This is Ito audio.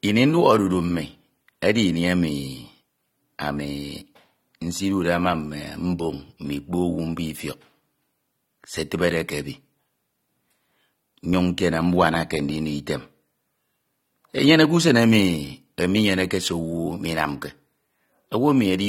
Ini nduọk odudu mmi edi emi ami nsidude ma mme mboñ mme ikpo owu mbo ifiọk e etibede ke ebi, nnyin̄ nkiene mbuana ke ndino item. Inyeneke usen emi menyeneke ɛe owu minamke. Owu emi edide